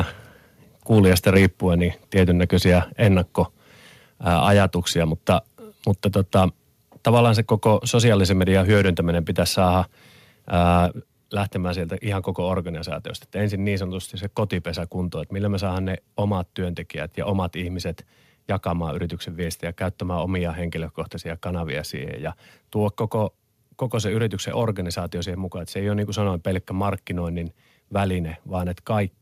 – kuulijasta riippuen niin tietyn näköisiä ennakkoajatuksia, mutta, mutta tota, tavallaan se koko sosiaalisen median hyödyntäminen pitäisi saada ää, lähtemään sieltä ihan koko organisaatiosta. Että ensin niin sanotusti se kotipesä kunto, että millä me saadaan ne omat työntekijät ja omat ihmiset jakamaan yrityksen viestiä, käyttämään omia henkilökohtaisia kanavia siihen ja tuo koko, koko se yrityksen organisaatio siihen mukaan. Että se ei ole niin kuin sanoin pelkkä markkinoinnin – väline, vaan että kaikki